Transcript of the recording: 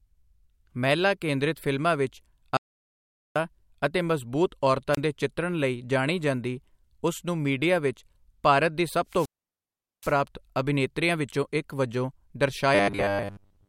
ਮਹਿਲਾ ਕੇਂਦਰਿਤ ਫ਼ਿਲਮਾਂ ਵਿੱਚ ਅਤੇ ਮਜ਼ਬੂਤ ਔਰਤਾਂ ਦੇ ਚਿੱਤਰਣ ਲਈ ਜਾਣੀ ਜਾਂਦੀ, ਉਸ ਨੂੰ ਮੀਡੀਆ ਵਿੱਚ ਭਾਰਤ ਦੀ ਸਭ ਪ੍ਰਾਪਤ ਅਭਿਨੇਤਰੀਆਂ ਵਿੱਚੋਂ ਇੱਕ ਵਜੋਂ ਦਰਸਾਇਆ ਗਿਆ ਹੈ।